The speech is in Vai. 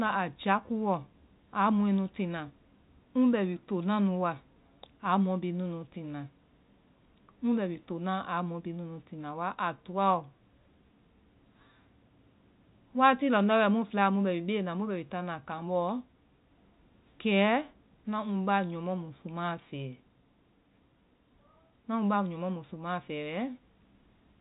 ŋnda a jákuuwɔ aa mɔɛ nu tina, ŋ bɛ wi tonaa nu wa aa mɔɛ bhii nunu tina. Ŋbɛ wi ronaa aa mɔ bhii nuu tina wa, a toaɔ wati lɔndɔ́ mu fɛlaa mu bɛ wi beena mu bɛ táana kaŋ bɔɔ, kɛ ŋna ŋ ba nyɔmɔ musumaa fɛɛ, ŋna ŋ ba nyɔmɔ musumaa fɛɛ wɛɛ